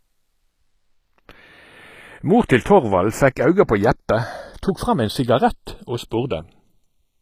Mor til Torvald fekk auga på Jeppe, tok fram ein sigarett, og spurde: